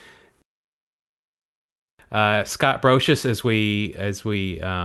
Mm-hmm. Uh, Scott Brosius, as we as we